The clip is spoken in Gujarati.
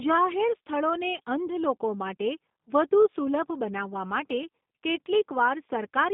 જાહેર સ્થળોને અંધ લોકો માટે વધુ સુલભ બનાવવા માટે કેટલીકવાર સરકારી